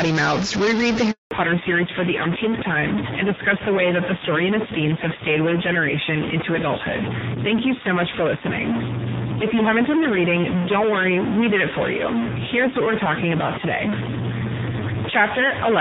mouths reread the Harry Potter series for the umpteenth time and discuss the way that the story and its themes have stayed with a generation into adulthood. Thank you so much for listening. If you haven't done the reading, don't worry, we did it for you. Here's what we're talking about today Chapter